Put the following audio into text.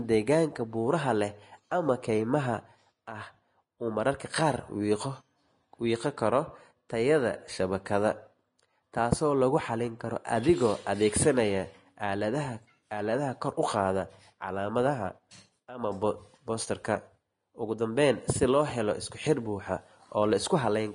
deegaanka buuraha leh ama kaymaha ah uu mararka qaar wiiqo karo tayada shabakadda, taasoo lagu xallin karo adigoo adeegsanaya aaladaha kor u qaada calaamadda ama boosters. Ugu dambayn, si loo helo isku xidh buuxa oo la isku halayn